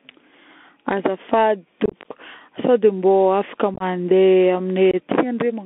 azafady tompoko, sody mbô afaka mandeha aminay aty andre